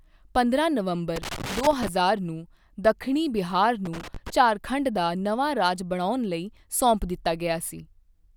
ਪੰਦਰਾਂ ਨਵੰਬਰ ਦੋ ਹਜ਼ਾਰ ਨੂੰ, ਦੱਖਣੀ ਬਿਹਾਰ ਨੂੰ ਝਾਰਖੰਡ ਦਾ ਨਵਾਂ ਰਾਜ ਬਣਾਉਣ ਲਈ ਸੌਂਪ ਦਿੱਤਾ ਗਿਆ ਸੀ।